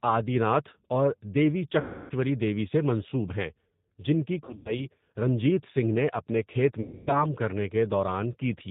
آدی ناتھ اور دیوی چکریشوری دیوی سے منسوب ہیں جن کی کھدائی رنجیت سنگھ نے اپنے کھیت میں کام کرنے کے دوران کی تھی۔